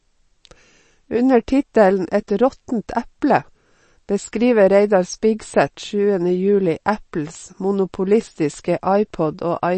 Under tittelen "Et råttent eple" beskriver Reidar Spigseth 7. juli Apples monopolistiske iPod- og